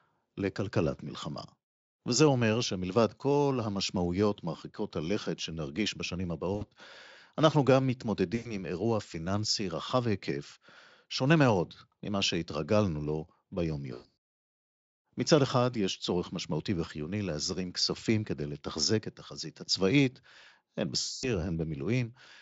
לכלכלת מלחמה. וזה אומר שמלבד כל המשמעויות מרחיקות הלכת שנרגיש בשנים הבאות, אנחנו גם מתמודדים עם אירוע פיננסי רחב היקף, שונה מאוד ממה שהתרגלנו לו ביום-יום. מצד אחד, יש צורך משמעותי וחיוני להזרים כספים כדי לתחזק את החזית הצבאית, הן בסדיר, הן במילואים.